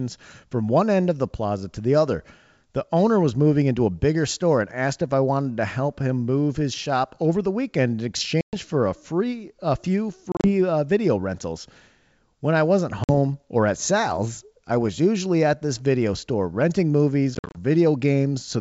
from one end of the plaza to the other. The owner was moving into a bigger store and asked if I wanted to help him move his shop over the weekend in exchange for a free a few free uh, video rentals. When I wasn't home or at Sal's, I was usually at this video store renting movies or video games, so